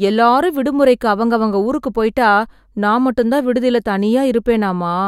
எல்லாரும் விடுமுறைக்கு அவங்கவங்க ஊருக்கு போய்ட்டா, நான் மட்டும்தான் விடுதில தனியா இருப்பேனாமா...